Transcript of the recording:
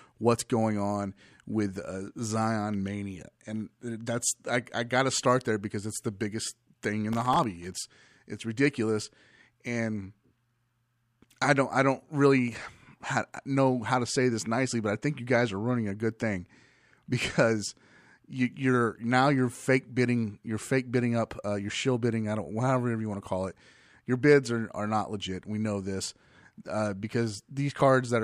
what's going on with uh, Zion Mania, and that's I, I got to start there because it's the biggest thing in the hobby. It's it's ridiculous, and I don't I don't really ha- know how to say this nicely, but I think you guys are running a good thing because you, are now you're fake bidding you're fake bidding up uh, you shill bidding I don't whatever you want to call it. Your bids are are not legit. We know this. Uh, because these cards that